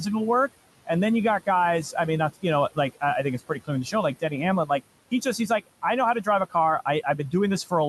physical work. And then you got guys, I mean, you know, like I think it's pretty clear in the show, like Denny Hamlin, like he just, he's like, I know how to drive a car. I, I've been doing this for a